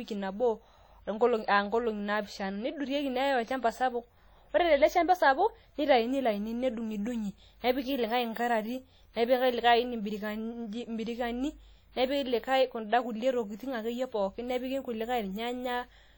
wiki nabo, aa nkolongi naapishana, neidurieki neyae olchampa sapuk. ore tele shampa sapuk, nitayuni ilainini nedung'idung'i. nepiki likae inkarati, nepiki likae aini ibirikanyani, nepiki likae kuda kulie tokitin akeyie pookin. nepiki kulikae irnyanya